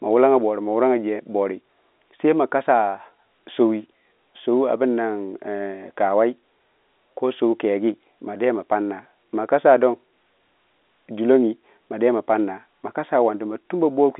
ma hullaga bori ma kasa sowai sowi kawai ko sowi kegu ma dai ma parna, ma kasa don jullaini ma parna ma kasa wnani ma tumo boki